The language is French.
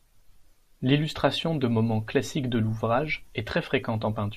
L'illustration de moments classiques de l'ouvrage est très fréquente en